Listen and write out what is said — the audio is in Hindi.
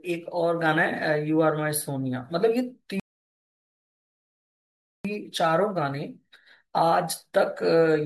एक और गाना है यू आर माय सोनिया मतलब ये ती चारों गाने आज तक अ,